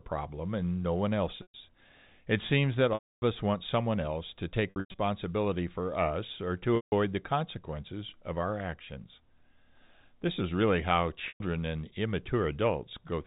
problem and no one else's. It seems that us want someone else to take responsibility for us or to avoid the consequences of our actions. This is really how children and immature adults go